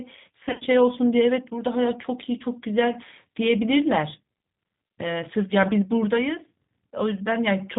sırf şey olsun diye evet burada hayat çok iyi, çok güzel diyebilirler. Ee, sırf yani biz buradayız. O yüzden yani